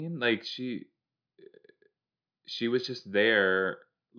Like, she. She was just there,